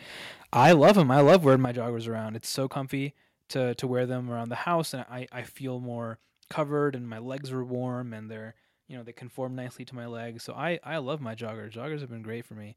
I love them. I love wearing my joggers around. It's so comfy to to wear them around the house, and I I feel more covered, and my legs are warm, and they're you know they conform nicely to my legs. So I I love my joggers. Joggers have been great for me.